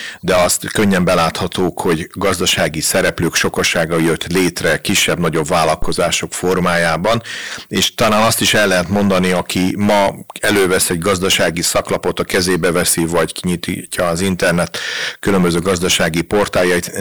de azt könnyen beláthatók, hogy gazdasági szereplők sokasága jött létre kisebb-nagyobb vállalkozások formájában, és talán azt is el lehet mondani, aki ma elővesz egy gazdasági szaklapot, a kezébe veszi, vagy kinyitja az internet különböző gazdasági portájait,